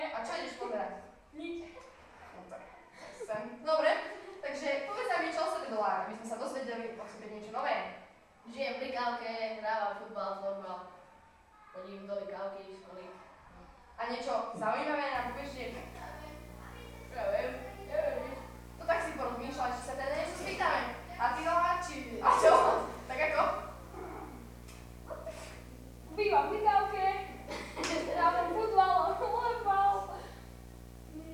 A čo ideš pozerať? Nič. No tak, sem. Dobre, takže povedz nám niečo o sebe do Lára. My sme sa dozvedeli o sebe niečo nové. Žijem pri kávke, hrávam futbal, florbal. Chodím do kávky, školy. A niečo zaujímavé nám povieš tiež? Ja viem, ja viem, No tak si porozmýšľaj, či sa teda niečo spýtame. A ty hlava, či... A čo? Tak ako?